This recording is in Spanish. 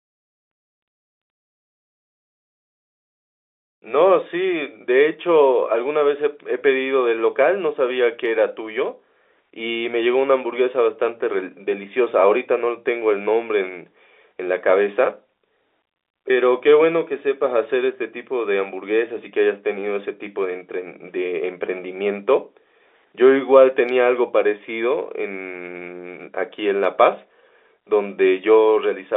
No, sí, de hecho, alguna vez he, he pedido del local, no sabía que era tuyo, y me llegó una hamburguesa bastante re- deliciosa. Ahorita no tengo el nombre en, en la cabeza, pero qué bueno que sepas hacer este tipo de hamburguesas y que hayas tenido ese tipo de, entren- de emprendimiento. Yo igual tenía algo parecido en, aquí en La Paz, donde yo realizaba